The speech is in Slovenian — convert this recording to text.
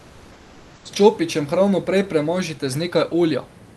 S čopičem hrano prej premažite z nekaj olja.